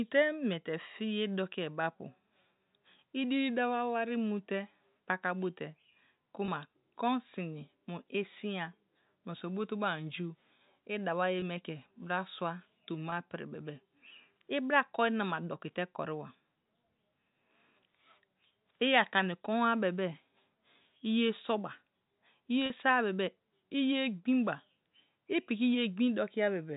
te mie te fiye doki ayi be̱ apu i diri dawa wari mu te puka boo te kuma komsini my siya munose bote bo anju davon ye we te bra sun touma pri bebe ubra koinama doki te koriba i akani hoa bebe iye soba ye soa be̱be̱ ye glom ba spiti ye girin dotaja bebe